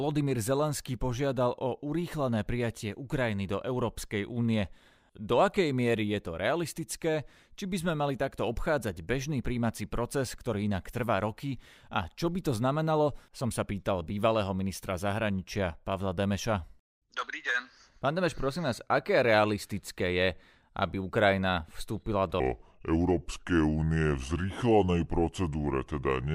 Volodymyr Zelenský požiadal o urýchlené prijatie Ukrajiny do Európskej únie. Do akej miery je to realistické, či by sme mali takto obchádzať bežný príjmací proces, ktorý inak trvá roky a čo by to znamenalo, som sa pýtal bývalého ministra zahraničia Pavla Demeša. Dobrý deň. Pán Demeš, prosím vás, aké realistické je aby Ukrajina vstúpila do Európskej únie v zrýchlenej procedúre. Teda nie